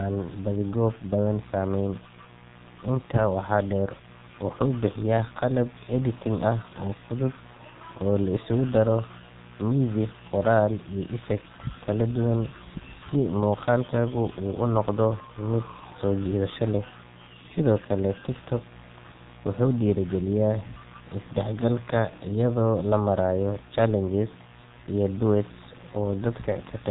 aan baadi-goob badan samayn. Intaa waxaa dheer, wuxuu bixiyaa qalab editing ah oo fudud oo la isugu dari karo muusig, qoraal, iyo effects kala duwan si muuqaalkaagu u noqdo mid soo jiidasho leh. Sidoo kale, TikTok wuxuu dhiirrigeliyaa is-dhexgalka iyada oo loo marayo challenges iyo duets oo dadka ka